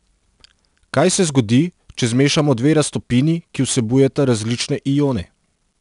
Kaj se zgodi, če zmešamo dve raztopini, ki vsebujeta različne ione?